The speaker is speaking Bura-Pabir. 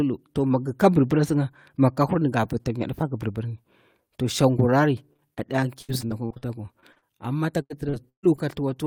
mlu, to ngini ko birbir a tsir nga mi ngi ka hur ni, nga puta mnya ɗifa nga birbirni, to shangurari aɗiya kiy mzir niwa a kwa kuta ngi wa, amma ta tak tira tsulu ka tuwani,